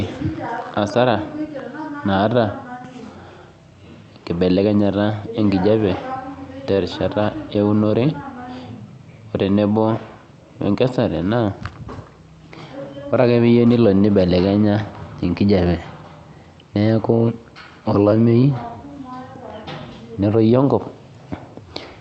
asara naatankibelekenyata enkijape terishata uenoto otenebo enkesare na ore ake peyieu nibelekenya enkijape neaku olameyu neroi enkop